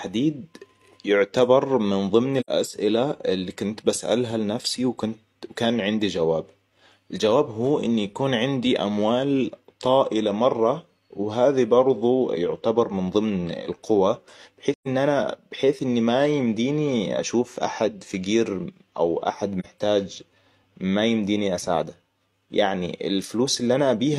بالتحديد يعتبر من ضمن الأسئلة اللي كنت بسألها لنفسي وكنت وكان عندي جواب. الجواب هو ان يكون عندي اموال طائلة مرة. وهذي برضو يعتبر من ضمن القوى. بحيث إن أنا بحيث إني ما يمديني أشوف أحد فقير او أحد محتاج ما يمديني اساعده. يعني الفلوس اللي انا ابيها